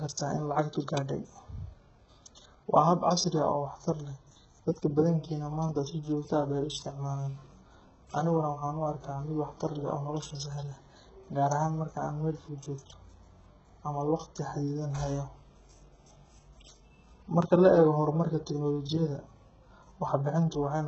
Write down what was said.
kartaa in lacagtu gaadhay. Waa hab casri ah oo waxtar leh, dadka badankiina maanta si joogto ah bay u isticmaalaan. Aniguna waxaan u arkaa mid waxtar leh oo nolosha sahla, gaar ahaan marka aad meel fog joogto ama waqti xaddidan hayo. Marka la eego horumarka tiknoolajiyadda, wax bixintu waxay